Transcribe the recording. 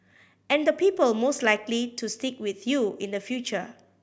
and the people most likely to stick with you in the future